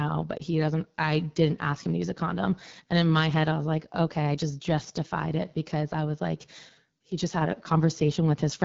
now, but he doesn't. I didn't ask him to use a condom. And in my head, I was like, okay, I just justified it because I was like, he just had a conversation with his